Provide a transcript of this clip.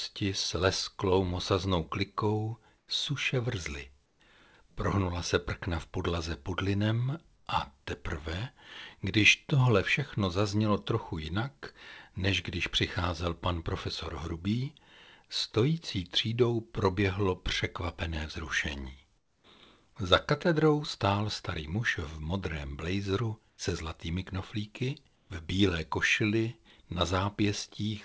kosti s lesklou mosaznou klikou suše vrzly. Prohnula se prkna v podlaze linem a teprve, když tohle všechno zaznělo trochu jinak, než když přicházel pan profesor Hrubý, stojící třídou proběhlo překvapené vzrušení. Za katedrou stál starý muž v modrém blazeru se zlatými knoflíky, v bílé košili na zápěstích